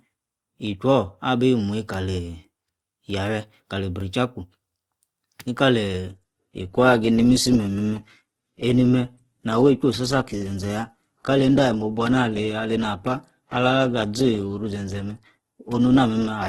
ichui oh abi muiye kali yawuirh kali brichaku inka eeh ekwa aji nimisi meme enme na awu ehu osu-sa aki ze-zeyakali ende aleyi mobuana alena apa aga zoru ize-ze mer ono-namer